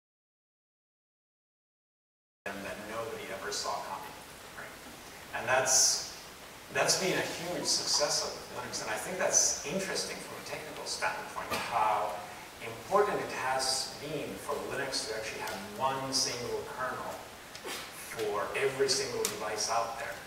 were them that nobody ever saw coming. Right? And that's, that's been a huge success of Linux, and I think that's interesting from a technical standpoint, how important it has been for Linux to actually have one single kernel for every single device out there.